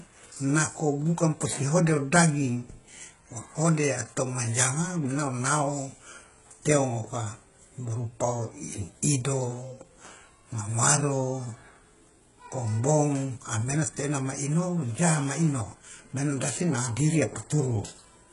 nako bukang posi hode o daging ode atau manjanga mane o nao teongoka berupa o ido ngawaro kombong mane to ena ma ino jaha ma ino mane de ase nanga diri ya puturu.